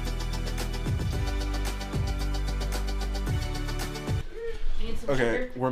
Okay, sugar. we're